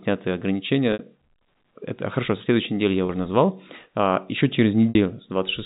сняты ограничения? Это, а, хорошо, со следующей недели я уже назвал. А, еще через неделю, с 26